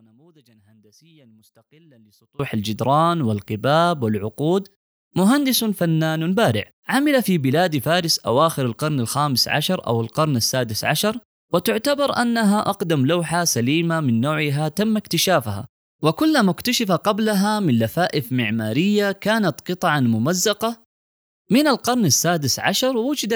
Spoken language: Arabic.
لسطوح الجدران والقباب والعقود مهندس فنان بارع عمل في بلاد فارس أواخر القرن الخامس عشر أو القرن السادس عشر وتعتبر أنها أقدم لوحة سليمة من نوعها تم اكتشافها وكل ما اكتشف قبلها من لفائف معمارية كانت قطعا ممزقة من القرن السادس عشر وجدت